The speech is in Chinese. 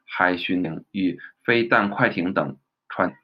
海巡艇与飞弹快艇等船舰